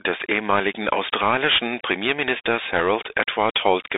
des ehemaligen australischen Premierministers Harold Edward Holt